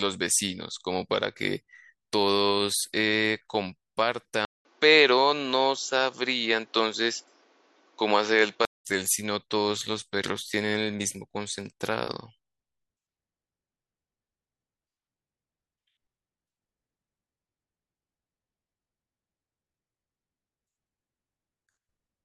los vecinos, como para que todos eh, compartan, pero no sabría entonces cómo hacer el pastel si no todos los perros tienen el mismo concentrado.